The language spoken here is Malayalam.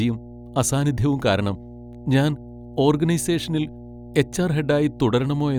അസാന്നിധ്യവും കാരണം ഞാൻ ഓർഗനൈസേഷനിൽ എച്ച്.ആർ. ഹെഡായി തുടരണമോയോയെന്ന്